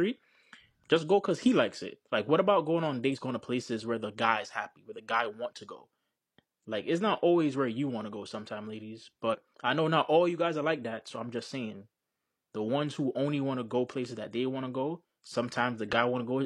just go because he likes it. Like what about going on dates, going to places where the guy's happy, where the guy want to go? Like it's not always where you want to go. Sometime, ladies, but I know not all you guys are like that. So I'm just saying, the ones who only want to go places that they want to go. Sometimes the guy want to go